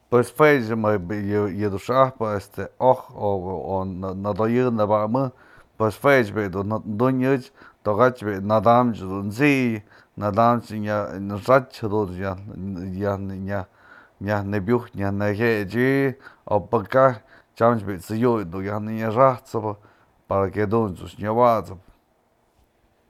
Pues jue ech bi'i yë du xa'ajpë oj o nëdoyë nëba'amë pues jue bi'i dun du'unyë ech toka'atyë bi'i nadamchë du'u tsi'iyë, nadamchë xa'achë nyaj në piuj nyaj nëjetsy o pë ka'aj tyam bë tsë'ëdyutë nyaj ninyaxäj t'sëpë para que jadun dun nyawa'asëp